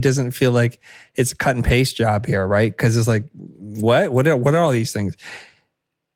doesn't feel like it's a cut and paste job here, right? Because it's like, what? What are, what are all these things?